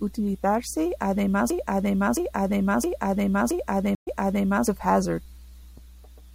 utilizarse además Of Hazzard".